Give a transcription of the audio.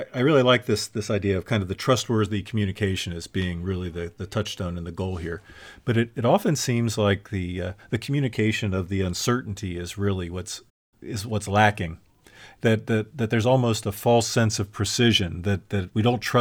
I, really like this this idea of kind of the trustworthy communication as being really the, the touchstone and the goal here, but it, it often seems like the uh, the communication of the uncertainty is really what's is what's lacking. That, that that there's almost a false sense of precision that that we don't